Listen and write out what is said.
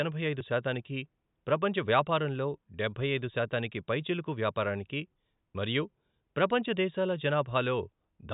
ఎనభై ఐదు శాతానికి, ప్రపంచ వ్యాపారం లో డబ్బై ఐదు శాతానికి పైచిలుకు వ్యాపారానికి, మరియు ప్రపంచ దేశాల జనాభాలో